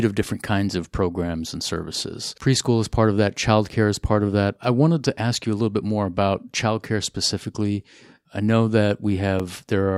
of different kinds of programs and services. Preschool is part of that, childcare is part of that. I wanted to ask you a little bit more about childcare specifically. I know that we have there